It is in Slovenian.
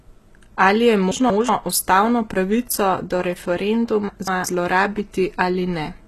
Ali je možno ustavno pravico do referenduma zlorabiti ali ne?